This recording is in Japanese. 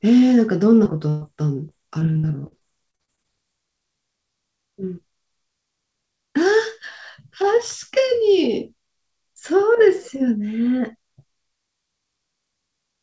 えー、なんかどんなことあったん、あるんだろう。うん。あー、確かに。そうですよね。